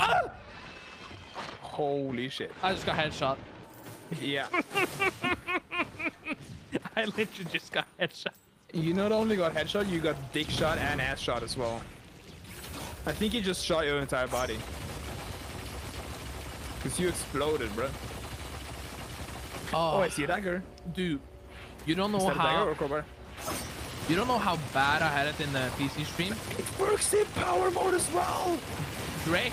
Ah! Holy shit. I just got headshot. Yeah. I literally just got headshot. You not only got headshot, you got dick shot and ass shot as well. I think he just shot your entire body. Because you exploded, bro. Oh. Ah. oh, I see a dagger. Dude, you don't know how... You don't know how bad I had it in the PC stream? It works in power mode as well! Draco